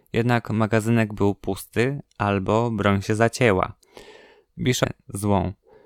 jednak magazynek był pusty albo broń się zacięła. Bishop złą.